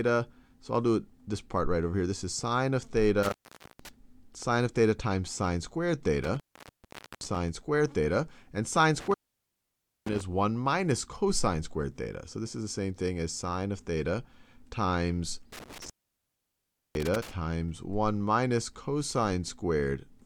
theta. So I'll do it this part right over here. This is sine of theta, sine of theta times sine squared theta sine squared theta. And sine as 1 minus cosine squared theta. So this is the same thing as sine of theta times times 1 minus cosine squared